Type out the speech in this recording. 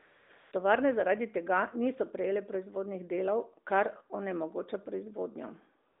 Tovarne zaradi tega niso prejele proizvodnih delov, kar onemogoča proizvodnjo.